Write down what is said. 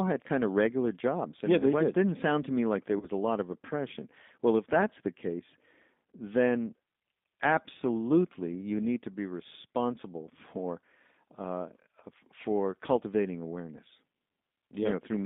had kind of regular jobs. And yeah, they it, did. didn't sound to me like there was a lot of oppression. Well, if that's the case, then absolutely you need to be responsible for uh, for cultivating awareness. Yeah. You know, through